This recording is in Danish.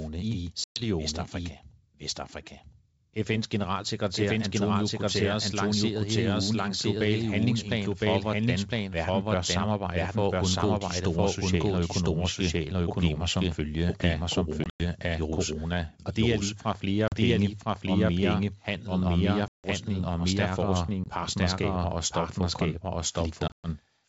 i Sierra Leone i Vestafrika. FN's generalsekretær Antonio Guterres lancerede her i ugen en global handlingsplan for, hvordan verden bør samarbejde for at undgå de store sociale og økonomiske problemer som følge af coronavirus. Og det er lige fra flere penge og mere handel og mere forskning og stærkere partnerskaber og stop for konflikter.